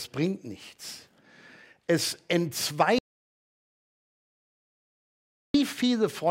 bringt nichts. Es entzweit wie viele